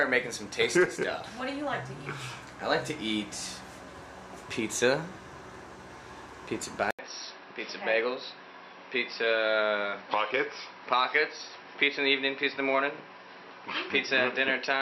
making some tasty stuff. What do you like to eat? I like to eat pizza, pizza bites, pizza okay. bagels pizza pockets pockets pizza in the evening pizza in the morning pizza at dinner time